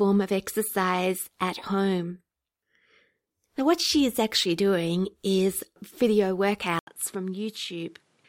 form of exercise at home. Now what she is actually doing is video workouts from YouTube.